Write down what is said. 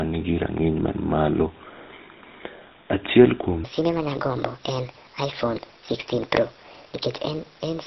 ni gi rang'iny man malo. Achiel kuom simbe ma anya gombo en iphone 16 pro nikech en en